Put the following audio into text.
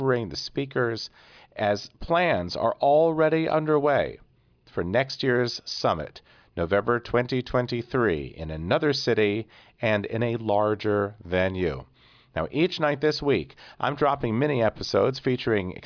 covering, the speakers, as plans are already underway for next year's summit, November 2023, in another city and in a larger venue. Now, each night this week, I'm dropping mini episodes featuring